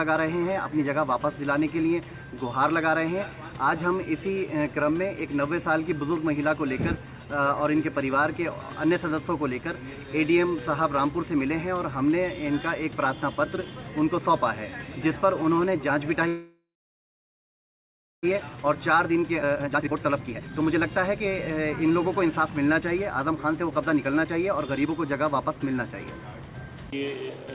लगा रहे हैं अपनी जगह वापस दिलाने के लिए गुहार लगा रहे हैं आज हम इसी क्रम में एक नब्बे साल की बुज़ुर्ग महिला को लेकर और इनके परिवार के अन्य सदस्यों को लेकर एडीएम साहब रामपुर से मिले हैं और हमने इनका एक प्रार्थना पत्र उनको सौंपा है जिस पर उन्होंने जांच बिठाई है और चार दिन के जांच रिपोर्ट तलब की है तो मुझे लगता है कि इन लोगों को इंसाफ मिलना चाहिए आज़म खान से वो कब्ज़ा निकलना चाहिए और गरीबों को जगह वापस मिलना चाहिए ये